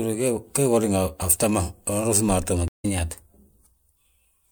gee gi unriŋa a fta ma, unan wi ros marto ma ginan yaat.